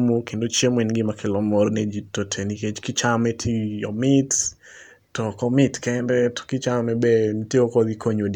kendo chiemo en gima kelo mor ne jii duto tee nikech kichame to omit to ok omit kende to kichame be nitie kaka odhi konyo